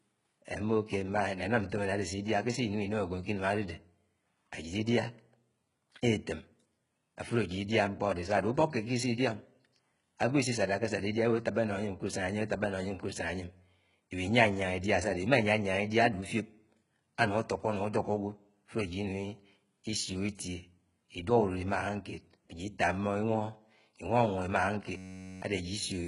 ámi mmo ok mma náinúm ntóom nadé se-idia ké si ánúng inem ágwo ké inua adede ájid idia etem áfulo ájid idia mkpọ ádé sáa ádé ubok keed kisi-kisi ágwo-isisádéké-sádá idia ewo etábá éwo anyem ká úsam anyem etábá ewo anyem ka-úsan añyem iwi-nyíañga idia. Sáade ima inyǐanyǐañga idia ade úfiop anúng átúko anung ájóku agwo, afulo ajid inúng isiok itie iduok úlúd imáa akánv keed ajid ìtááb mmóng ìnwóngo, inwóngo ñwong imáa ákág keed ádé ájid ìsiok